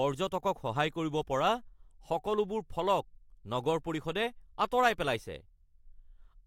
পৰ্যটকক সহায় কৰিব পৰা সকলোবোৰ ফলক নগৰ পৰিষদে আঁতৰাই পেলাইছে।